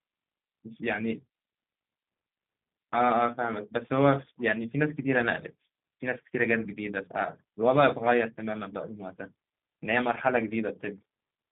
يعني اه اه فاهمك بس هو في- يعني في ناس كتيرة نقلت في ناس كتيرة جت جديدة فالوضع اتغير تماما بقى من وقتها ان هي مرحلة جديدة بتبدأ